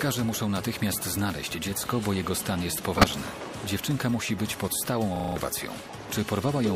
Lekarze muszą natychmiast znaleźć dziecko, bo jego stan jest poważny. Dziewczynka musi być pod stałą obserwacją. Czy porwała ją